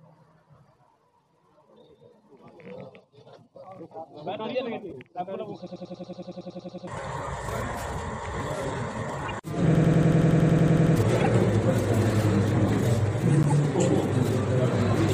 है